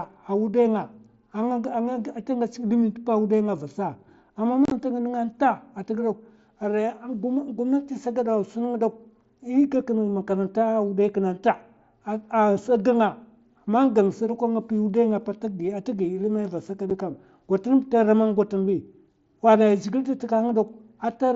wudai nga, ata ngèch ilimi tpa wudai nga vasa. amam na nganta ta gad dok, arai gumnati sa sung dok, è gakin makaranta waudai kina nta, an sa ga'nga, ma gan sdok a nga pi waudai pa ata gi ilimi a vasa kabi kam, gwatinb ta ramang gwatin bi. arai zhègil da takahan dok ata